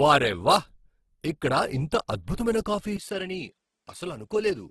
వార్రే వా! ఇక్కడ ఇంత అద్భుతమైన కాఫీ ఇస్తారని అసలు అనుకోలేదు.